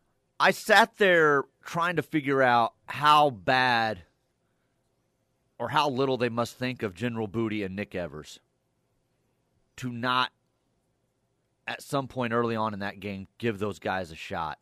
I sat there trying to figure out how bad or how little they must think of General Booty and Nick Evers to not, at some point early on in that game, give those guys a shot